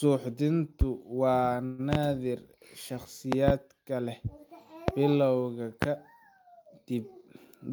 Suuxdintu waa naadir shakhsiyaadka leh bilawga ka dib